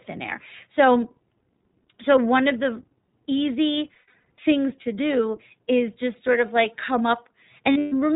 thin air. So, so one of the easy things to do is just sort of like come up and remember,